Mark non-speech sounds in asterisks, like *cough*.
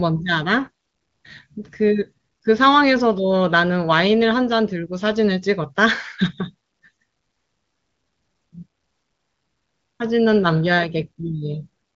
뭔지 알아? 그, 그 상황에서도 나는 와인을 한 잔 들고 사진을 찍었다? *laughs* 사진은 남겨야겠기.